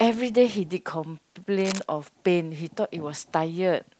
everyday he did complain of pain he thought it was tired